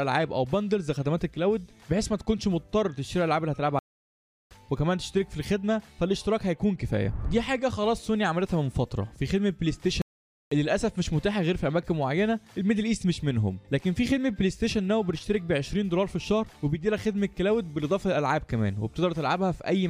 العاب او بندلز لخدمات الكلاود بحيث ما تكونش مضطر تشتري العاب اللي هتلعبها وكمان تشترك في الخدمه فالاشتراك هيكون كفايه دي حاجه خلاص سوني عملتها من فتره في خدمه بلاي ستيشن اللي للاسف مش متاحه غير في اماكن معينه الميدل ايست مش منهم لكن في خدمه بلاي ستيشن ناو بتشترك ب 20 دولار في الشهر وبيدي لك خدمه كلاود بالاضافه للالعاب كمان وبتقدر تلعبها في اي